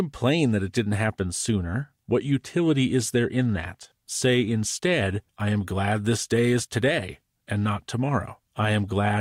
complain that it didn't happen sooner. What utility is there in that? Say instead, I am glad this day is today and not tomorrow. I am glad